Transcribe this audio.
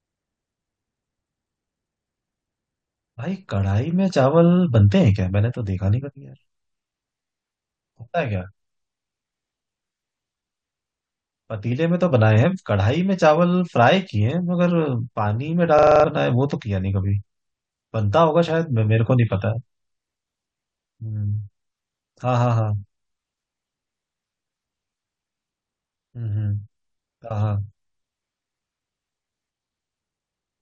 भाई कढ़ाई में चावल बनते हैं क्या मैंने तो देखा नहीं कभी यार होता है क्या पतीले में तो बनाए हैं कढ़ाई में चावल फ्राई किए हैं मगर पानी में डाल बनाए वो तो किया नहीं कभी बनता होगा शायद मे- मेरे को नहीं पता है हम्म, हाँ हाँ हाँ हम्म हम्म, हाँ हाँ